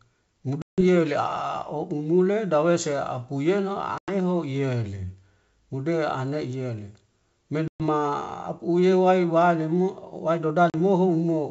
ute'e wai dodane dawese sihia ela dawese sipu yena si na ewai wai yaho, sihono yahu inaama dawesisi asalese tue, ntuka ketui lua detelu ho iyeleka nude iyele. Mahono ekemo ma ane homo waite moitetu patade sepu mahonu makaitia